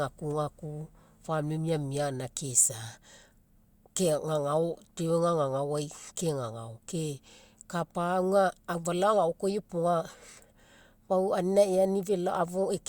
kegakugaku famili miamia gaina keisa, kegagao deo ega gagaoai kegagao. Ke kapa auga, aufalao agao koa iopoga pau anina eani felao afu agao